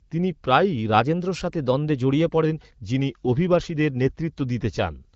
তিনি প্রায়ই রাজেন্দ্রর সাথে দ্বন্দ্বে জড়িয়ে পড়েন, যিনি অভিবাসীদের নেতৃত্ব দিতে চান।